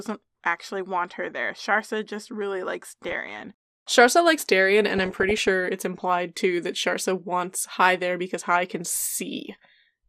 doesn't actually want her there. Sharsa just really likes Darien. Sharsa likes Darien, and I'm pretty sure it's implied too that Sharsa wants Hai there because Hai can see